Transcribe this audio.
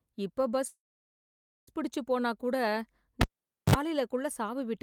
இப்ப பஸ் புடிச்சு போனா கூட காலைல குள்ள சாவு